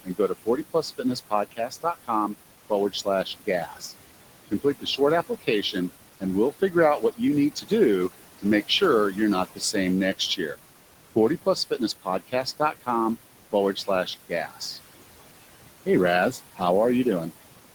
and go to 40plusfitnesspodcast.com forward slash gas. Complete the short application and we'll figure out what you need to do to make sure you're not the same next year. 40plusfitnesspodcast.com forward slash gas. Hey, Raz, how are you doing?